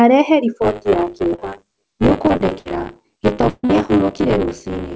Ndarehe riboti ya kĩeha. Nĩ ũkũndekera. Gĩtonga nĩ ahurokire rũcinĩ.